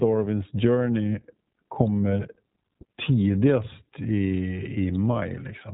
Darwins Journey kommer tidigast i, i maj. Liksom.